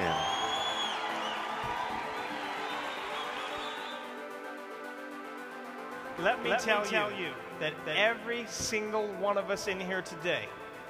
brand. Let me tell you that every single one of us in here today